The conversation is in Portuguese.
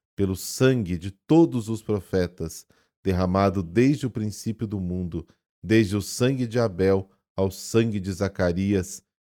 pelo sangue de todos os profetas, derramado desde o princípio do mundo, desde o sangue de Abel ao sangue de Zacarias,